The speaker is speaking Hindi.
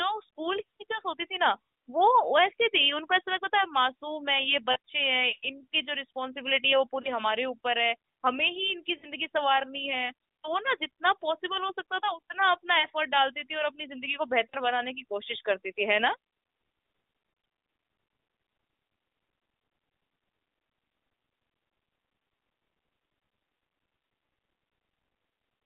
जो स्कूल की टीचर्स होती थी ना वो वैसे थी उनको ऐसा लगता था मासूम है ये बच्चे हैं इनकी जो रिस्पॉन्सिबिलिटी है वो पूरी हमारे ऊपर है हमें ही इनकी जिंदगी संवारनी है तो वो ना जितना पॉसिबल हो सकता था उतना अपना एफर्ट डालती थी और अपनी जिंदगी को बेहतर बनाने की कोशिश करती थी है ना